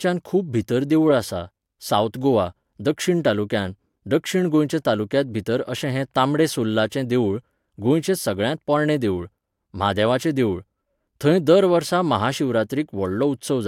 खूब भितर देवूळ आसा, सावथ गोवा, दक्षिण तालुक्यांत, दक्षिण गोंयच्या तालुक्यांत भितर अशें हें तांबडे सुर्लाचें देवूळ, गोंयचें सगळ्यांत पोरणें देवूळ, म्हादेवाचें देवूळ. थंय दर वर्सा महाशिवरात्रीक व्हडलो उत्सव